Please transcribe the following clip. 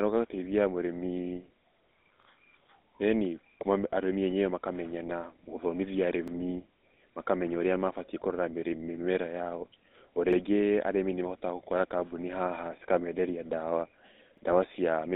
rũgateithia mũrĩmi, ĩni arĩmi enyewe makamenyana, gũthomithia arĩmi, makamenya ũrĩa mabatiĩ kũrora mĩmera yao. Orĩngĩ arĩmi nĩ ũhotaga gũkora kambuni haha na cikamenderia ndawa, ndawa cia